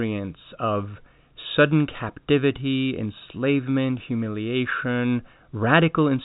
of sudden captivity, enslavement, humiliation, radical